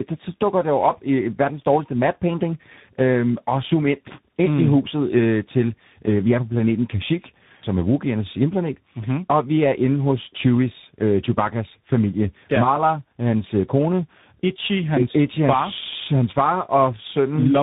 så, så dukker det jo op i verdens dårligste matte painting, øhm, og zoom ind, ind mm. i huset øh, til, øh, vi er på planeten Kashyyyk, som er Wookieernes hjemplanet, mm-hmm. og vi er inde hos Chewie's, øh, Chewbacca's familie. Ja. Marla, hans øh, kone, Itchy, hans Itchy, far. Hans, hans far, og sønnen...